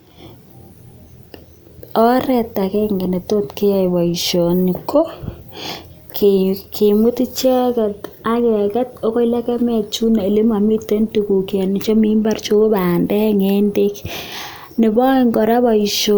oret agenge netot kia poishoni ko, kimut icheket akeket akoi legemet chuno olemami tuguk chemi mbar cheu pandek ngendek. nebaeng kora poishoni